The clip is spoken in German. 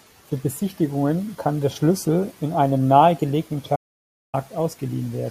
Für Besichtigungen kann der Schlüssel in einem nahe gelegenen kleinen Supermarkt ausgeliehen werden.